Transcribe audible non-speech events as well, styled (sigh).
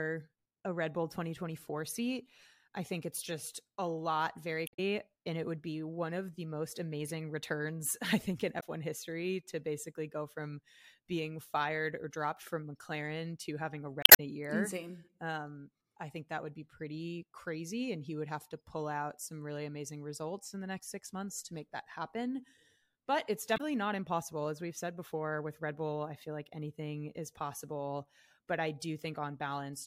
a Red Bull 2024 seat. I think it's just a lot very quickly. And it would be one of the most amazing returns, (laughs) I think, in F1 history to basically go from being fired or dropped from McLaren to having a Red a year. Insane. Um, I think that would be pretty crazy. And he would have to pull out some really amazing results in the next six months to make that happen. But it's definitely not impossible. As we've said before with Red Bull, I feel like anything is possible. But I do think on balance,